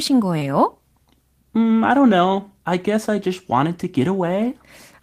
오신 거예요? 음, I don't know. I guess I just wanted to get away.